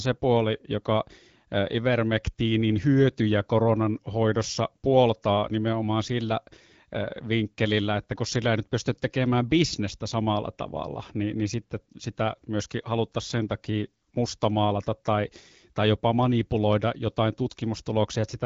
se puoli, joka eh, Ivermektiinin hyötyjä koronan hoidossa puoltaa nimenomaan sillä vinkkelillä, että kun sillä ei nyt pysty tekemään bisnestä samalla tavalla, niin, niin sitten sitä myöskin haluttaisiin sen takia mustamaalata tai, tai jopa manipuloida jotain tutkimustuloksia, että sitä